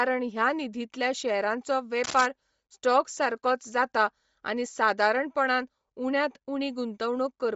कारण ह्या निधींतल्या शेअरांचो वेपार स्टॉक सारकोच जाता आनी सादारणपणान उण्यांत उणी गुंतवणूक